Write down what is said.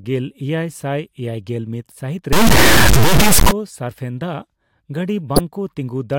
ᱜᱮᱞ ᱮᱭᱟᱭ ᱥᱟᱭ ᱮᱭᱟᱭᱜᱮᱞ ᱢᱤᱫ ᱥᱟᱹᱦᱤᱛ ᱨᱮ ᱵᱤᱨᱤᱴᱤᱥ ᱠᱚ ᱥᱟᱯᱷᱨᱮᱱ ᱫᱟᱜ ᱜᱟᱹᱰᱤ ᱵᱟᱝ ᱠᱚ ᱛᱤᱸᱜᱩ